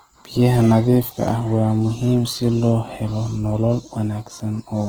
Biyaha nadiifka ah waa muhiim si loo helo nolol wanaagsan oo